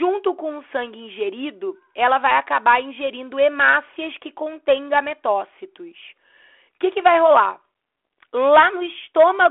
junto com o sangue ingerido, ela vai acabar ingerindo hemácias que contêm gametócitos. O que, que vai rolar? lá no estômago